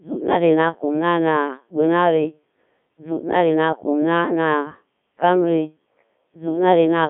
Zu narei na komnai gbanarei, zu narei na komnai bamburei, zu narei na